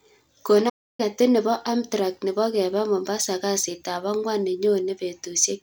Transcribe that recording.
Konon tiketit nepo amtrak nepo kepa mombasa kasit ab angwan nenyone betusyek